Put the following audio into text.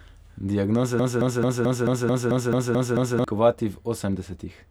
Diagnoze oblikovati v osemdesetih.